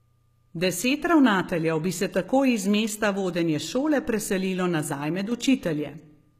Deset ravnateljev bi se tako iz mesta vodenja šole preselilo nazaj med učitelje.